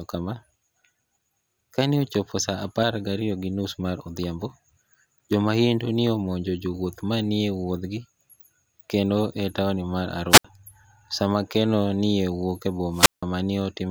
kama, "Kani e ochopo sa apar gariyo gi nius mar odhiambo, jo mahunidu ni e omonijo jowuoth ma ni e wuotho gi kerno e taoni mar Arua, sama kerno ni e wuok e Boma kama ni e otimoe